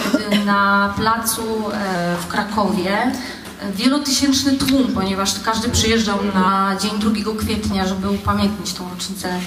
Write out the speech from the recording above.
kiedy na placu w Krakowie wielotysięczny tłum, ponieważ każdy przyjeżdżał na dzień 2 kwietnia, żeby upamiętnić tą rocznicę